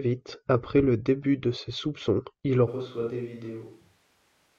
vite, après le début de ses soupçons, il reçoit des vidéos.